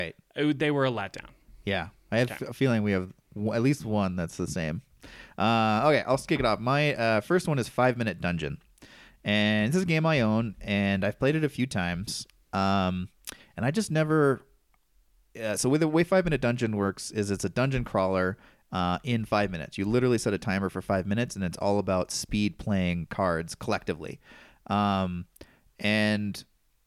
It, they were a letdown. Yeah. I have okay. a feeling we have w- at least one that's the same. Uh, okay, I'll kick it off. My uh, first one is Five Minute Dungeon and this is a game I own, and I've played it a few times. Um, and I just never. Uh, so with the way five minute dungeon works is it's a dungeon crawler uh, in five minutes. You literally set a timer for five minutes, and it's all about speed playing cards collectively. Um, and